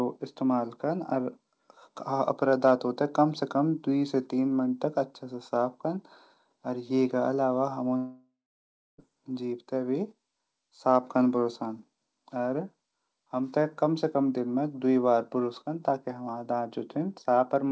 कू इस्तेमाल कन और अपड दांथो थै दिवई या तीन मिनट तक साफ कन। और येक अलावा हमन जीभ तै भी साफ कन बुरूषन अर हमथै दिन मा दिवई बार साफ कन।